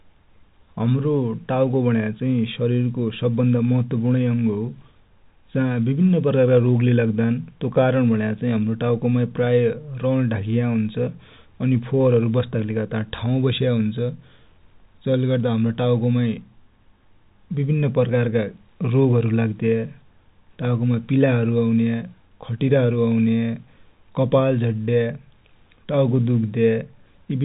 हमरो टाउको भनेको चाइ सरिर को सबै भन्दा महत्वोपुर्ण अङ हो । जा बिभिन्न प्रकार का रोग ले लाग्दान तो कारण भनेको चाइ हम्रो टाउकोमाइ प्राय रौ ले ढाकिएको हुन्छ। अनि फोहर हरु बस्ता कि लेखा ता ठाउ हरु बसेको हुन्छ । जै ले गर्दा हमरो टाउको माइ बिभिन्न प्रकार का रोग हरु लाग्दया, टाउकोमा पिला हरु आउन्या, खटिरा हरु आउन्या, कपाल झड्या, टाउको दुख्ने यि